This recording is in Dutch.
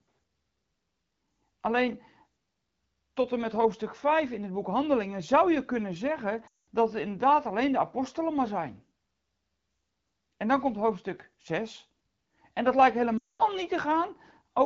Alleen tot en met hoofdstuk 5 in het boek Handelingen zou je kunnen zeggen dat het inderdaad alleen de apostelen maar zijn. En dan komt hoofdstuk 6. En dat lijkt helemaal niet te gaan over